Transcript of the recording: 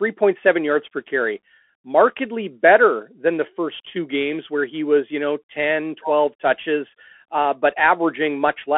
3.7 yards per carry. Markedly better than the first two games where he was, you know, 10, 12 touches, uh, but averaging much